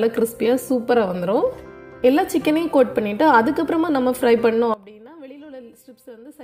கிறிஸ்பியாக சூப்பராக வந்துடும் எல்லா சிக்கனையும் கோட் பண்ணிவிட்டு அதுக்கப்புறமா நம்ம ஃப்ரை பண்ணோம் அப்படின்னா வெளியில் உள்ள ஸ்ட்ரிப்ஸ் வந்து